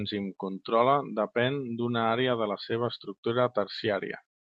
enzim controla depèn d'una àrea de la seva estructura terciària.